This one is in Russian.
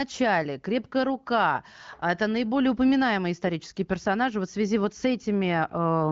единоначале, крепкая рука – это наиболее упоминаемые исторические персонажи вот в связи вот с этими